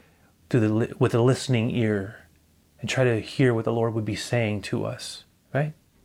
through the with a listening ear and try to hear what the Lord would be saying to us, right?